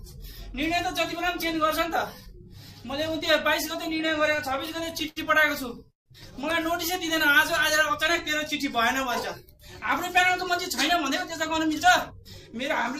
निर्णय त जति बेला पनि चेन्ज गर्छ नि त मैले उति बाइस गते निर्णय गरेर छब्बिस गते चिठी पठाएको छु मलाई नोटिसै दिँदैन आज आज अचानक तेरो चिठी भएन भन्छ हाम्रो प्यानलको मान्छे छैन भन्दै त गर्नु मिल्छ मेरो हाम्रो